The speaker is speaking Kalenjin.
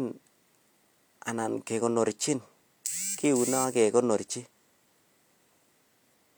anan kekonorchin, kiune ak kekonorchi